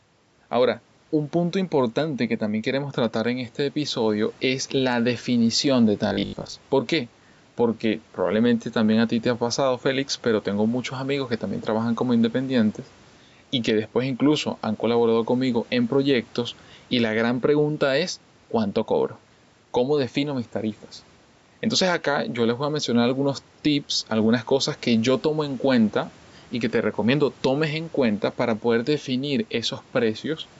Ahora, un punto importante que también queremos tratar en este episodio es la definición de tarifas. ¿Por qué? Porque probablemente también a ti te ha pasado, Félix, pero tengo muchos amigos que también trabajan como independientes y que después incluso han colaborado conmigo en proyectos y la gran pregunta es ¿cuánto cobro? ¿Cómo defino mis tarifas? Entonces acá yo les voy a mencionar algunos tips, algunas cosas que yo tomo en cuenta y que te recomiendo tomes en cuenta para poder definir esos precios